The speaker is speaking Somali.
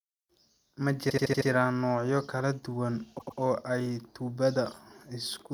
Ma jiraan noocyo kala duwan oo ah tuubada